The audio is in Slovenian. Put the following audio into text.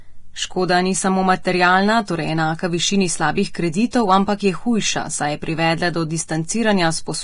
Škoda ni samo materialna, torej enaka višini slabih kreditov, ampak je hujša, saj je privedla do distanciranja